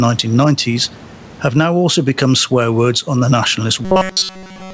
1990s, have now also become swear words on the nationalist right,